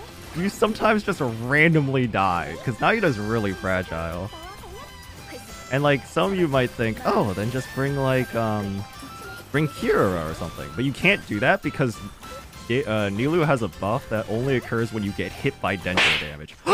You sometimes just randomly die, because Nayuna's really fragile. And like, some of you might think, oh, then just bring like, um, bring Kira or something. But you can't do that because uh, Nilou has a buff that only occurs when you get hit by Dendro damage.